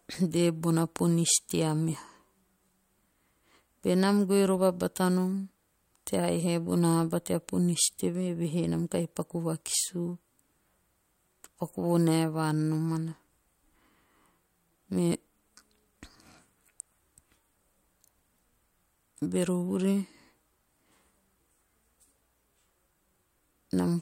dee bona ponis tea meha. Benam goe rova bata nom tea haihai a aba tea ponis teve. eve he nam kahi paku vakis u. to paku vonae vaen nomana. Me bero vuri. nam